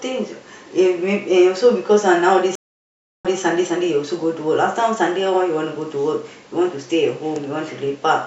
things eh and you and also because nowadays Sundays Sundays you also go to work last time Sunday all you won't go to work you want to stay at home you want to lepak